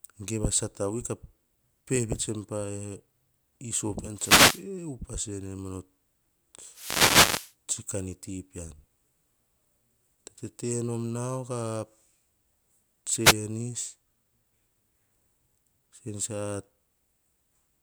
geve a sata vui ka pe vets pa iso pean tsa pe upas ene mono tsi ka niti pean. Tete nom nao ka tsenis, tsenis a